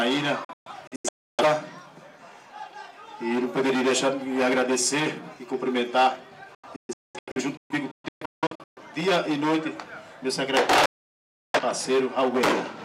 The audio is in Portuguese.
Janaína, Isabela. E não poderia deixar de agradecer e cumprimentar esse cara que esteve junto comigo o tempo todo, dia e noite, meu secretário, parceiro Raul Guerreiro.